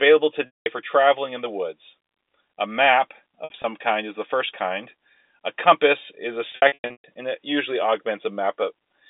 available today for traveling in the woods. A map of some kind is the first kind, a compass is a second, and it usually augments a map.